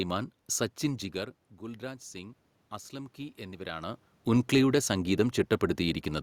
സുലൈമാൻ, സച്ചിൻ ജിഗർ, ഗുൽരാജ് സിംഗ്, അസ്ലം കീ എന്നിവരാണ് ഉൻഗ്ലിയുടെ സംഗീതം ചിട്ടപ്പെടുത്തിയിരിക്കുന്നത്.